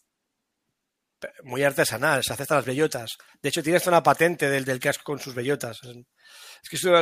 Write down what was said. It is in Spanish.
muy artesanal, se hace hasta las bellotas. De hecho, tiene hasta una patente del, casco con sus bellotas. Es que